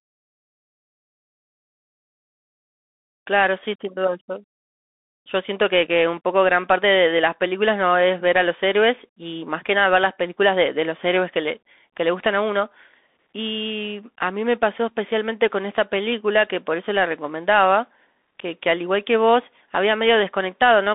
Claro, sí, sin duda. Yo, yo siento que, que un poco gran parte de, de las películas no es ver a los héroes y más que nada ver las películas de, de los héroes que le, que le gustan a uno. Y a mí me pasó especialmente con esta película, que por eso la recomendaba, que, que al igual que vos, había medio desconectado, ¿no?